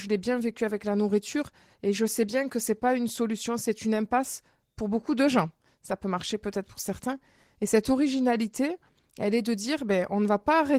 je l'ai bien vécu avec la nourriture et je sais bien que c'est pas une solution, c'est une impasse pour beaucoup de gens. Ça peut marcher peut-être pour certains. Et cette originalité, elle est de dire ben, on ne va pas arrêter